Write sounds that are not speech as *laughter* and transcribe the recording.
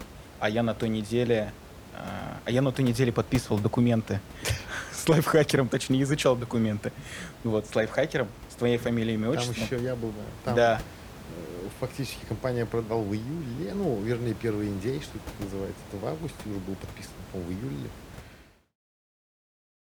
а я на той неделе... Э, а я на той неделе подписывал документы *laughs* с лайфхакером, точнее, изучал документы. Вот, с лайфхакером, с твоей фамилией и отчеством. Там еще я был, да. Там... Да. Э, фактически компания продал в июле, ну, вернее, первый индей, что называется, это в августе уже был подписан, по-моему, в июле. А, а